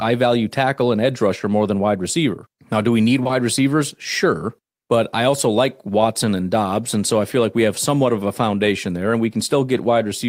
I value tackle and edge rusher more than wide receiver. Now, do we need wide receivers? Sure. But I also like Watson and Doubs. And so I feel like we have somewhat of a foundation there and we can still get wide receivers